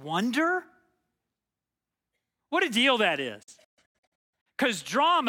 wonder, what a deal that is. Because drama